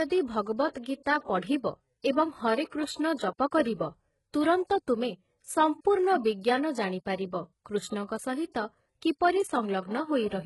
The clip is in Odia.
ଯଦି ଭଗବଦ୍ ଗୀତା ପଢ଼ିବ ଏବଂ ହରେ କୃଷ୍ଣ ଜପ କରିବ ତୂରନ୍ତ ତୁମେ ସମ୍ପୂର୍ଣ୍ଣ ବିଜ୍ଞାନ ଜାଣିପାରିବ କୃଷ୍ଣଙ୍କ ସହିତ କିପରି ସଂଲଗ୍ନ ହୋଇ ରହିବ